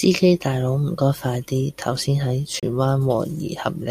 機大佬唔該快啲，頭先喺荃灣和宜合里